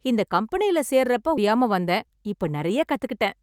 இந்த கம்பெனியில சேர்றப்ப தெரியாம வந்தேன், இப்ப நெறைய கத்துக்கிட்டேன்.